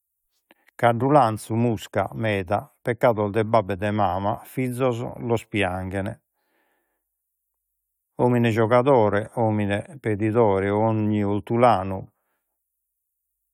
caddu lanzu, musca meda, peccados de babbu et de mama, fizos los pianghen, omine giogadore, omine pedidore. Ogni ortulanu